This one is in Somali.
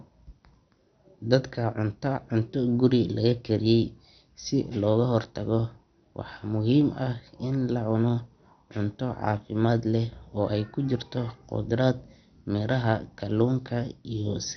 dadka cunta cunto guri lagu kariyey. Si looga hortago, waxaa muhiim ah in la cuno cunto caafimaad leh oo ay ku jirto khudrad, miraha, kalluunka, iyo